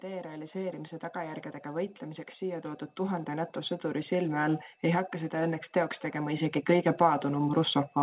idee realiseerimise tagajärgedega võitlemiseks siia toodud tuhande NATO sõduri silme all ei hakka seda õnneks teoks tegema isegi kõige paadunum russofoob.